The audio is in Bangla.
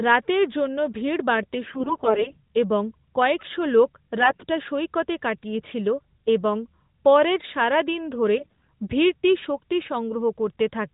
রাতের জন্য ভিড় বাড়তে শুরু করে, এবং কয়েকশো লোক রাতটা সৈকতে কাটিয়েছিল, এবং পরের সারা দিন ধরে ভিড়টি শক্তি সংগ্রহ করতে থাকে।